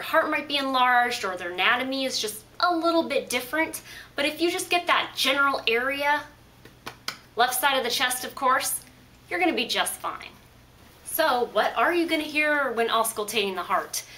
heart might be enlarged or their anatomy is just a little bit different. But if you just get that general area, left side of the chest, of course, you're gonna be just fine. So what are you gonna hear when auscultating the heart?